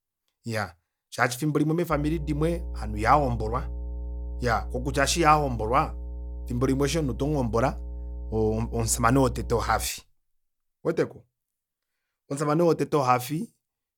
iya shaashi fimbo limwe meefamili dimwe aanhu ihaa hombolwa omushamane wotete ohafi